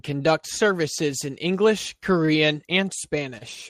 conducts services in English, Korean, and Spanish.